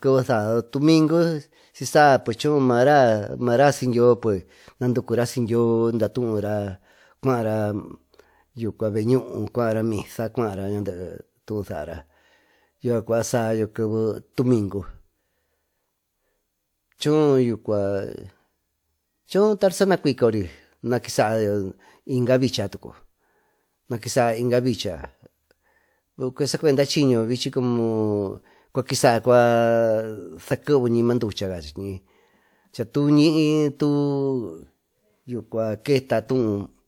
Tumingo sisa mara sidyloo nanducura siydiyoo datuura cuaara veeñuu cuaar misa nandee tuu saara keve tumingo choo tary sanacuicory nakisayo inga vika tucu vicy sacuenda chiño vichy cuakisa cuasakeveñy marducha cakiñy chatuñiy tuketa tuu